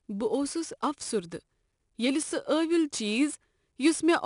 بہٕ اوسس افسردہ ییٚلہ سُہ ٲیُل چیز یس مےٚ